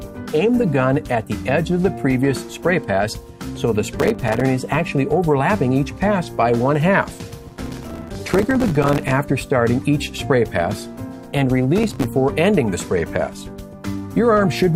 aim the gun at the edge of the previous spray pass so the spray pattern is actually overlapping each pass by one half. Trigger the gun after starting each spray pass and release before ending the spray pass. Your arm should